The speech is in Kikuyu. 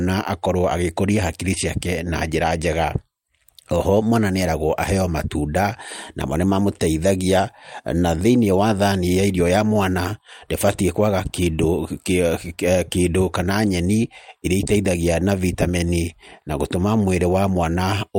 mwana akorwo agĩkũria hakiri ciake na njĩra njega. Na oho mwana nĩeragwo aheywo matunda namo nĩmamũteithagia. Na thĩinĩ wa thani ya irio ya mwana ndĩbatiĩ kwaga kĩndũ kana nyeni ĩrĩa ĩteithagia na bitameni na gũtũma mwĩrĩ wa mwana